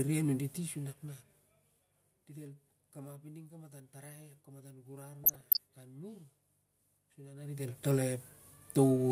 dit el kamap i ning kamatan tarai larning su na amur dit el toltol to